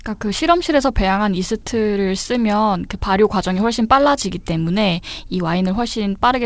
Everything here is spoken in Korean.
그러니까 그 실험실에서 배양한 이스트를 쓰면 그 발효 과정이 훨씬 빨라지기 때문에 이 와인을 훨씬 빠르게